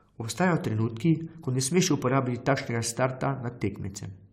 Obstajajo trenutki, ko ne smeš uporabiti takšnega starta nad tekmecem.